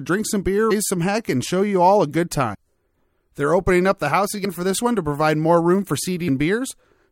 drink some beer, raise some heck, and show you all a good time. They're opening up the house again for this one to provide more room for seating and beers.